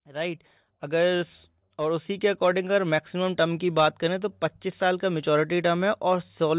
right अगर और उसी के अकॉर्डिंग अगर मैक्सिमम टर्म की बात करें तो 25 साल का मिचोरिटी टर्म है और 16